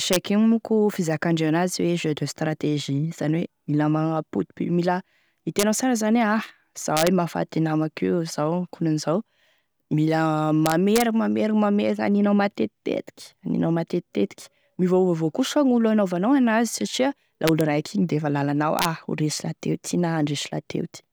igny moa koa zany e fizakandreo an'azy jeu de stratégie, zany hoe mila magnapotiky mila itenao sara hoe ha zao e mahafaty e namako io, izao e akonan'izao, mila mamerigny mamerigny mamerigny anignao matetitetiky, anignao matetitetiky, miovaova avao koa sa gn'olo anaovanao an'azy satria la olo raiky igny defa lalanao ha ho resy lahateo ty na handresy lahateo ty.